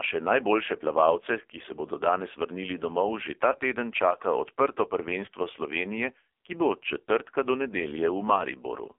Naše najboljše plavalce, ki se bodo danes vrnili domov, že ta teden čaka odprto prvenstvo slovenije, ki bo od četrtka do nedelje v mariboru.